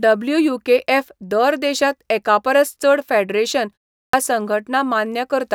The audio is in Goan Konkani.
डब्ल्यूयूकेएफ दर देशांत एकापरस चड फेडरेशन वा संघटना मान्य करता.